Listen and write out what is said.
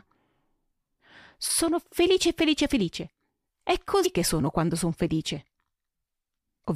Sono felice, felice, felice. È così che sono quando sono felice.